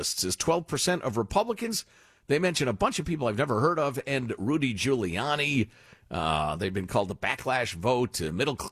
is 12% of Republicans. They mention a bunch of people I've never heard of and Rudy Giuliani. Uh, they've been called the backlash vote, uh, middle,